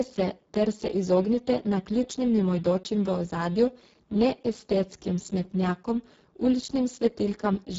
se ter se izognite naključnim mimoidočim v ozadju, neestetskim smetnjakom, uličnim svetilkam,